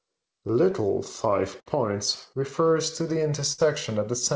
"Little" Five Points refers to the intersection at the